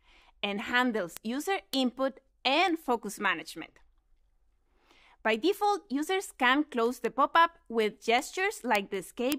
and handles user input and focus management. By default, users can close the pop-up with gestures like the escape